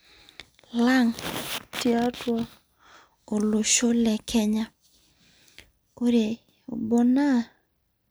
lang tiatau olosho le kenya. ore obo naa